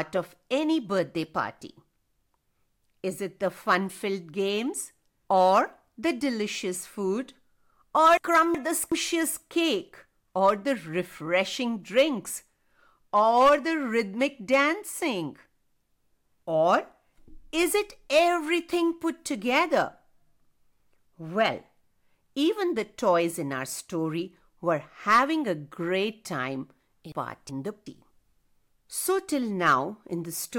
of any birthday party? Is it the fun filled games, or the delicious food, or the scrumptious cake, or the refreshing drinks, or the rhythmic dancing? Or is it everything put together? Well, even the toys in our story were having a great time in the party. So, till now in the